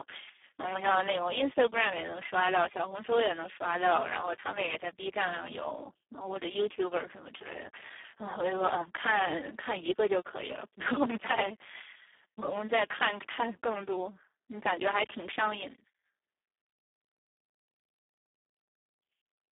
嗯，像那种 Instagram 也能刷到，小红书也能刷到，然后他们也在 B 站上有，然后或者 YouTuber 什么之类的。然后我就说，嗯，看看一个就可以了，不用再不用再看看更多。你感觉还挺上瘾